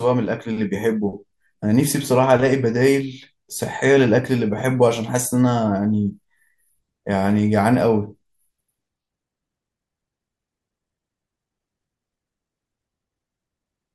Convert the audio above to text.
بقى من الأكل اللي بيحبه أنا نفسي بصراحة ألاقي بدايل صحية للأكل اللي بحبه عشان حاسس إن أنا يعني يعني جعان أوي